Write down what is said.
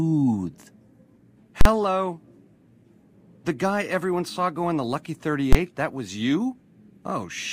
smooth. Hello? The guy everyone saw go in the Lucky 38, that was you? Oh,